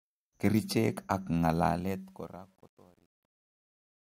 Kericheek ak ng'alalet koraa kotoreti